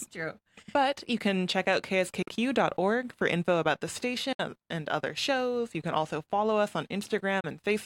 true. But you can check out kskq.org for info about the station uh, and other shows. You can also follow us on Instagram and